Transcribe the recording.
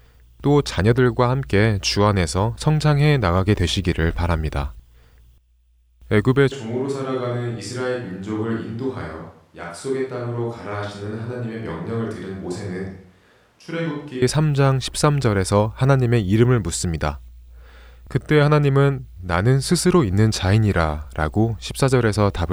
또 자녀들과 함께 주 안에서 성장해 나가게 되시기를 바랍니다. 애굽의 종으로 살아가는 이스라엘 민족을 인도하여 약속의 땅으로 가라 하시는 하나님의 명령을 들은 모세는 출애굽기 3장 13절에서 하나님의 이름을 묻습니다. 그때 하나님은 나는 스스로 있는 자인이라 라고 14절에서 답을